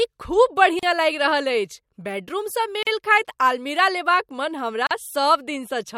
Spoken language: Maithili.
खूब बढ़िया लागि रहल अछि, बेडरूमसँ मेल खाइत आलमीरा लेबाक मन हमरा सबदिनसँ